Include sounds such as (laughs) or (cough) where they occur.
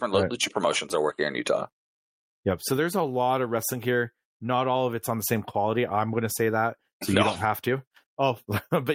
different right. lucha promotions are working in utah yep so there's a lot of wrestling here not all of it's on the same quality i'm going to say that so (laughs) no. you don't have to oh (laughs) but